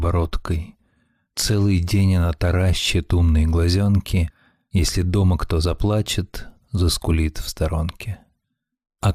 бородкой. Целый день она таращит умные глазенки. Если дома кто заплачет, заскулит в сторонке. А